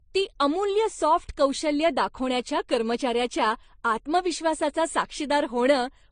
ती अमूल्य सॉफ्ट कौशल्यं दाखवण्याच्या कर्मचाऱ्याच्या आत्मविश्वासाचा साक्षीदार होणं